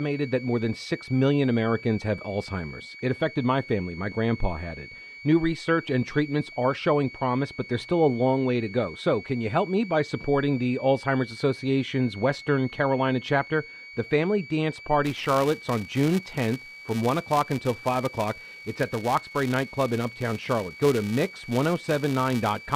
estimated that more than 6 million Americans have Alzheimer's. It affected my family. My grandpa had it. New research and treatments are showing promise, but there's still a long way to go. So, can you help me by supporting the Alzheimer's Association's Western Carolina chapter? The Family Dance Party Charlotte's on June 10th from 1 o'clock until 5 o'clock. It's at the Roxbury Nightclub in Uptown Charlotte. Go to mix1079.com